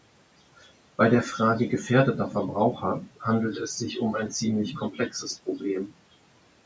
Bei der Frage gefährdeter Verbraucher handelt es sich um ein ziemlich komplexes Problem.